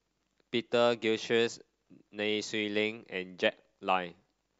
Peter Gilchrist Nai Swee Leng and Jack Lai